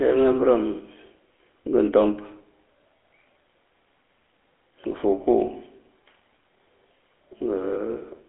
ngëëferná bërëm: ngëëtoomp, ngëëfúuku,